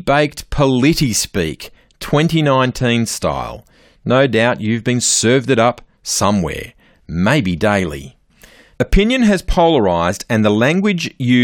baked politispeak 2019 style, no doubt you've been served it up somewhere, maybe daily. Opinion has polarised, and the language